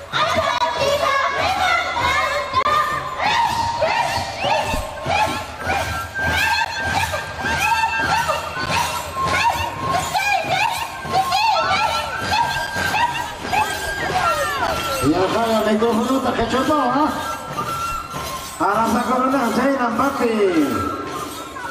kecuali Arasa koronang jai nampati